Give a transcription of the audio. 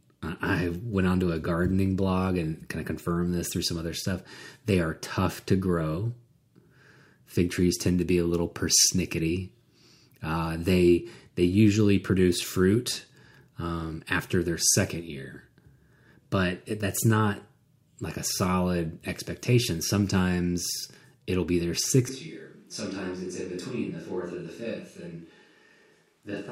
I went onto a gardening blog and kind of confirmed this through some other stuff. They are tough to grow. Fig trees tend to be a little persnickety. Uh, they they usually produce fruit um, after their second year, but that's not like a solid expectation. Sometimes it'll be their sixth year. Sometimes it's in between the fourth or the fifth. And I thought